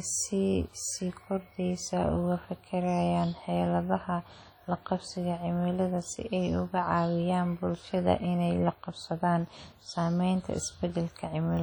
si sii kordheysa uga fekerayaan xeeladaha la qabsiga cimilada si ay uga caawiyaan bulshada inay la qabsadaan saameynta isbeddelka cimilada.